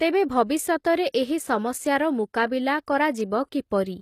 ତେବେ ଭବିଷ୍ୟତରେ, ଏହି ସମସ୍ୟାର ମୁକାବିଲା କରାଯିବ କିପରି ।